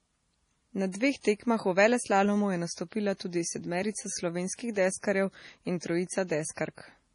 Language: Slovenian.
Na dveh tekmah v veleslalomu je nastopila tudi sedmerica slovenskih deskarjev in trojica deskark.